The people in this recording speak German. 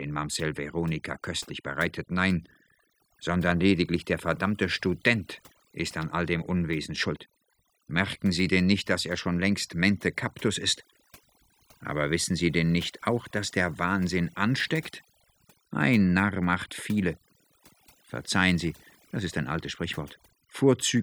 den Mamsell Veronika köstlich bereitet, nein, sondern lediglich der verdammte Student ist an all dem Unwesen schuld. Merken Sie denn nicht, dass er schon längst mente captus ist? Aber wissen Sie denn nicht auch, dass der Wahnsinn ansteckt? Ein Narr macht viele. Verzeihen Sie, das ist ein altes Sprichwort. Vorzüglich,